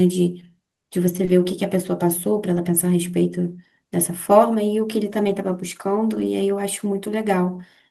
de, de você ver o que que a pessoa passou para ela pensar a respeito dessa forma e o que ele também estava buscando. E aí eu acho muito legal